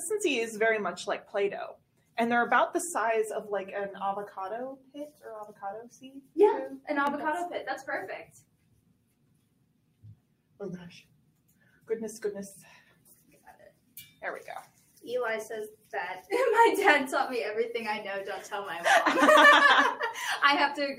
consistency is very much like Play Doh. And they're about the size of like an avocado pit or avocado seed. Yeah, too. an avocado that's, pit. That's perfect. Oh gosh. Goodness, goodness. Got it. There we go. Eli says that my dad taught me everything I know. Don't tell my mom. I have to